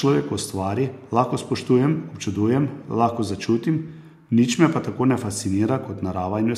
človek ustvari, lahko spoštujem, občudujem, lahko začutim, nič me pa tako ne fascinira kot narava in